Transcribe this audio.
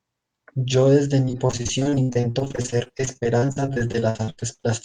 Yo desde mi posición intento ofrecer esperanza desde las artes